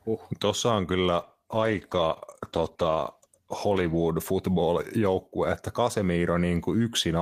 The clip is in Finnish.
huh. Tuossa on kyllä aika tota, Hollywood football joukkue, että Casemiro niin kuin yksin